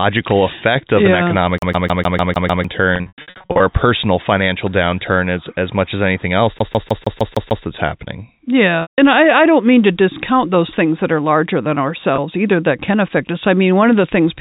effect of yeah. an economic downturn or a personal financial downturn as as much as anything else that's happening. Yeah, and I, I don't mean to discount those things that are larger than ourselves either that can affect us. I mean, one of the things